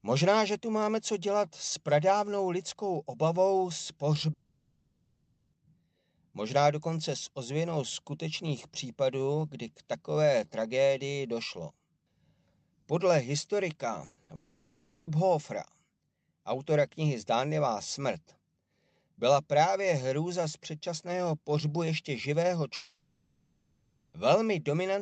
Možná, že tu máme co dělat s pradávnou lidskou obavou z pohřbení Možná dokonce s ozvěnou skutečných případů, kdy k takové tragédii došlo. Podle historika Grubhofra autora knihy Zdánlivá smrt, byla právě hrůza z předčasného pořbu ještě živého velmi dominantním